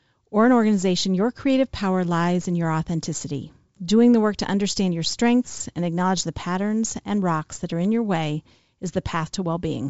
or an organization, your creative power lies in your authenticity. Doing the work to understand your strengths and acknowledge the patterns and rocks that are in your way is the path to well being.